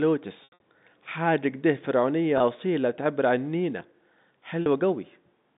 اللوتس، حاجة اكده فرعونية اصيلة وبتعبر عنينا، حاجة حلوة جوي